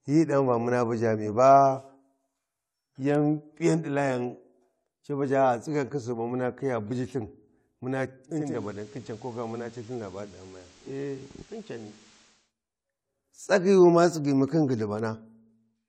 hyi ɗan va muna buja mi ba, yan piyan ɗi Layan ca bu ʒha gha tsigan khin suban ba muna khiya bujithin mun khiya unlthin ko ga munaCalthin labari ɗi ghamaya ey khin cani tsaghi wi ma tsighimu khin ghulbana,